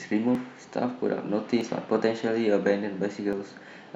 removed staff put up notices on potentially abandoned bicycles